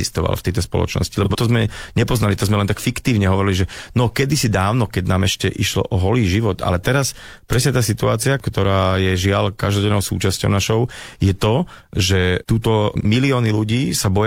neexistoval v tejto spoločnosti, lebo to sme nepoznali, to sme len tak fiktívne hovorili, že no kedysi dávno, keď nám ešte išlo o holý život, ale teraz presne tá situácia, ktorá je žiaľ každodennou súčasťou našou, je to, že túto milióny ľudí sa boja